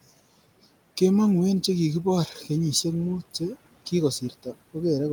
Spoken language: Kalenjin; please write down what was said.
Kemongu eng chekikibor kenyisiek mut che kekisorto kokere